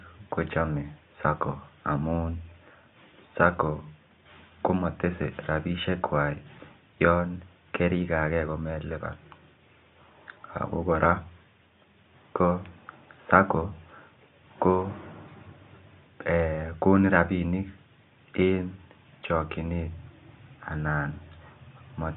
kochome SACCOs amun SACCO ko komotese rabisiek kwak yon kerigage komelipan ako kora ko SACCO ko konin rabinik en chokyinet anan